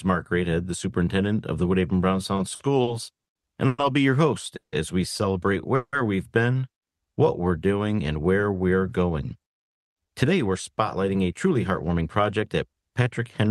Mark Greathead, the superintendent of the Woodhaven Brownstown Schools, and I'll be your host as we celebrate where we've been, what we're doing, and where we're going. Today we're spotlighting a truly heartwarming project at Patrick Henry